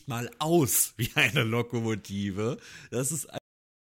mal aus wie eine Lokomotive. Das ist einfach